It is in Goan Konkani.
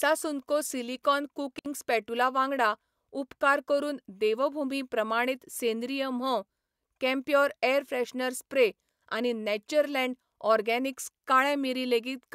कॅसासुन्को सिलिकॉन कुकिंग स्पॅटुला वांगडा, उपकार करून देवभूमी प्रमाणीत सेंद्रीय म्होंव, कैम्प्योर एयर फ्रेशनर स्प्रे आनी नेचरलँड ऑरगॅनिक्स काळे मिरीं लेगीत